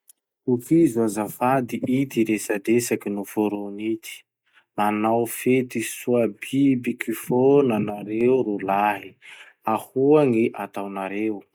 Tohizo azafady ity resadresaky noforony ity: Manao fety soa bibiky fona nareo ro lahy. Ahoa gny ataonareo;